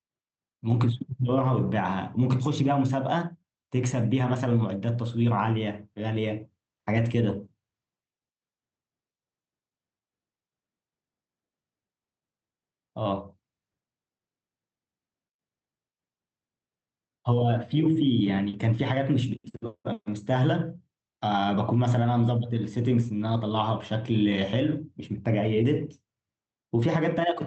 ممكن تسوق تطورها وتبيعها ممكن تخش بيها مسابقة تكسب بيها مثلا معدات تصوير عالية غالية حاجات كده اه هو في وفي يعني كان في حاجات مش بتبقى مستاهلة آه بكون مثلا انا مظبط السيتنجز ان انا اطلعها بشكل حلو مش محتاج اي اديت وفي حاجات تانية كنت